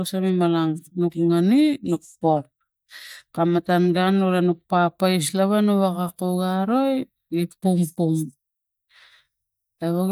sami malang nuk ngani nuk pok kam matang gun ura nu papa papais lava nuvaka kuga aroi ik pungpung e waka